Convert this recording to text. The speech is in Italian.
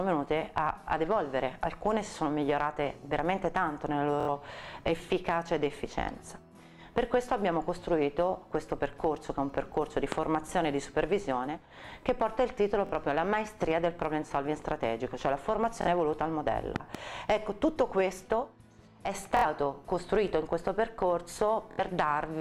venute a, ad evolvere, alcune si sono migliorate veramente tanto nella loro efficacia ed efficienza. Per questo abbiamo costruito questo percorso, che è un percorso di formazione e di supervisione, che porta il titolo proprio La maestria del problem solving strategico, cioè la formazione evoluta al modello. Ecco, tutto questo è stato costruito in questo percorso per darvi